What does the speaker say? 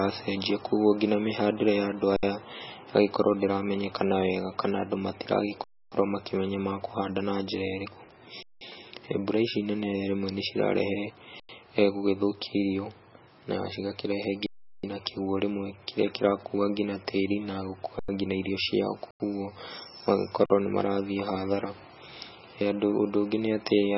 ĩracenjia koguo nginya mĩhandĩre ya andũ aya ĩgagĩkorwo ndĩramenyekana wega kana andũ matirakorwo makĩmenya makũhanda na njĩra ĩrĩkũ. Mbura ici nene rĩmwe nĩcirakĩrehe gũgĩthũkia irio na cikarehe nginya kĩguo kĩrĩa kĩrakua nginya tĩri na gũkua nginya irio ciao koguo magakorwo nĩmarathiĩ hathara. Ũndũ ũngĩ nĩ atĩ